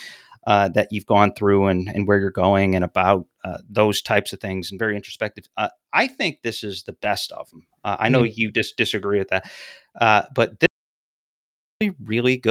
uh, that you've gone through and, and where you're going and about uh, those types of things and very introspective. Uh, I think this is the best of them. I know mm-hmm. you dis- disagree with that, but this really